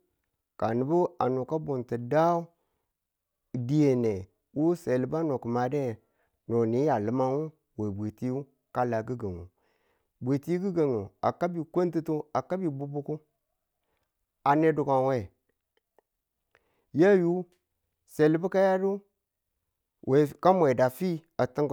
ka no nubu ka bunto da dna wu selibu a no ki̱ made yoni ya limang we bwitiyu ka la gi̱gangu. bwiti gi̱gang nge a kabi kwantitu a kabi kukbuku a ne dukan we yayu selibu ka yado ka mwa da fi a tim